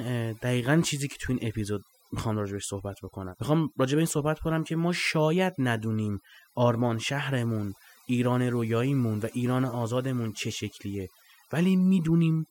دقیقا چیزی که تو این اپیزود میخوام راجبش صحبت بکنم میخوام به این صحبت کنم که ما شاید ندونیم آرمان شهرمون ایران رویاییمون و ایران آزادمون چه شکلیه ولی میدونیم